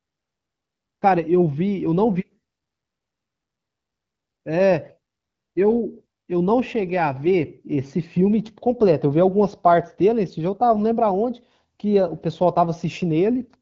Cara, eu vi, eu não vi É, eu, eu não cheguei a ver esse filme tipo, completo. Eu vi algumas partes dele, esse dia eu tava, não lembro aonde, que eh, o pessoal tava assistindo ele,